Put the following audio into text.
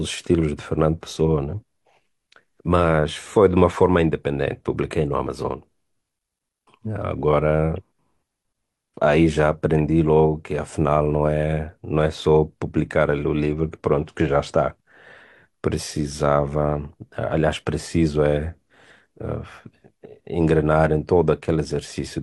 estilos de Fernando Pessoa, né? Mas foi de uma forma independente, publiquei no Amazon. Agora, aí já aprendi logo que afinal não é, não é só publicar ali o livro que pronto, que já está. Precisava, aliás, preciso é uh, engrenar em todo aquele exercício